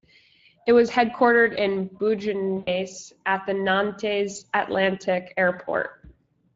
It was headquartered in Bouguenais at the Nantes Atlantique Airport.